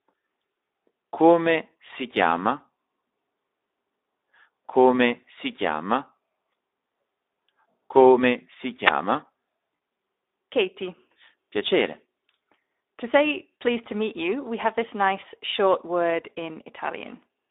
Come si chiama? Come si chiama? Come si chiama? Katie. Piacere. To say pleased to meet you, we have this nice short word in Italian.